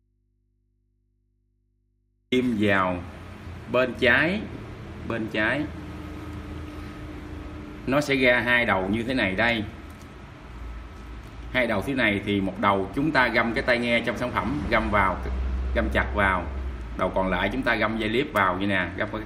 ghim vào bên trái bên trái nó sẽ ra hai đầu như thế này đây hai đầu thế này thì một đầu chúng ta găm cái tai nghe trong sản phẩm găm vào găm chặt vào đầu còn lại chúng ta găm dây clip vào như nè găm vào cái